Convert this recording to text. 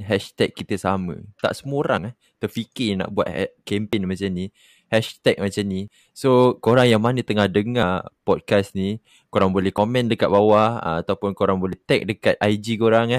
hashtag kita sama. Tak semua orang eh, terfikir nak buat kempen ha-, macam ni. Hashtag macam ni. So, korang yang mana tengah dengar podcast ni, korang boleh komen dekat bawah ah, ataupun korang boleh tag dekat IG korang